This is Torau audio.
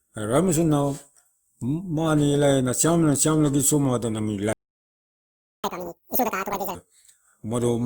oso mane na siamela gesi ada na laipnamini, ta atoradia sada, umado,